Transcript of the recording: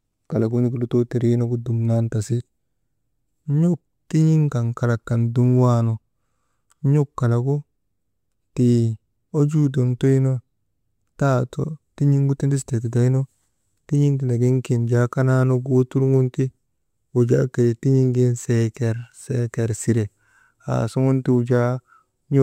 kalak wenigu lutoo tindriinu dumnan tasi, n̰uk tin̰iŋ kan kalak kan dum waanu n̰uk kalagu tii ojuu dum tuynu, taasu tin̰iŋ gu tindistee tidaynu tin̰iŋ tindagin kin jaa kanaanu wutulgun ti wujaa keyi tin̰iŋ seeker seeker sire aa sugun ti wujaa